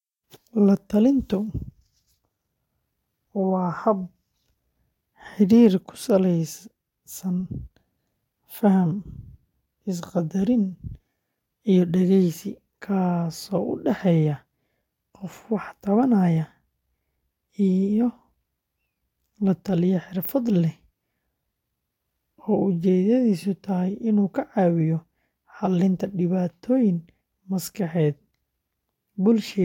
La-talintu, waa hab xidhiidh ku saleysan faham, is-qaddarin iyo dhegeysi, kaas oo u dhexeeya qof wax tabanaya iyo la-taliye xirfad leh oo ujeedadiisu tahay inuu ka caawiyo xallinta dhibaatooyin maskaxeed, bulsheed,